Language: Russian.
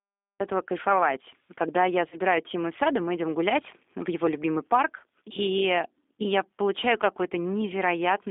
максимально этого кайфовать. Когда я забираю Тиму из сада, мы идем гулять в его любимый парк, и и я получаю какое-то невероятное